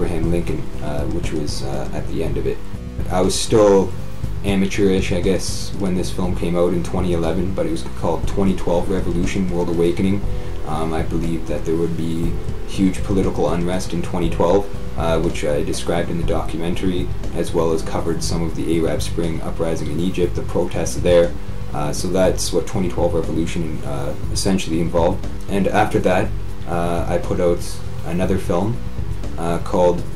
Abraham Lincoln, uh, which was uh, at the end of it. I was still amateurish, I guess, when this film came out in 2011, but it was called 2012 Revolution World Awakening. Um, I believe that there would be huge political unrest in 2012, uh, which I described in the documentary, as well as covered some of the Arab Spring uprising in Egypt, the protests there. Uh, so that's what 2012 Revolution uh, essentially involved. And after that, uh, I put out another film uh, called